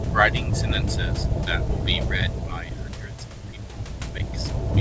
Writing sentences that will be read by hundreds of people makes me